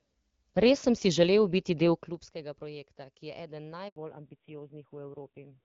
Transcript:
Res sem si želel biti del klubskega projekta, ki je eden najbolj ambicioznih v Evropi.